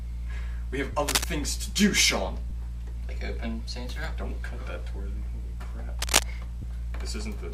We have other things to do, Sean. Like open Saints Row? Don't cut that toward me. Holy crap. This isn't the